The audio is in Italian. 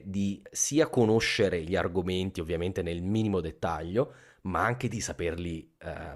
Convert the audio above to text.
di sia conoscere gli argomenti, ovviamente nel minimo dettaglio, ma anche di saperli eh,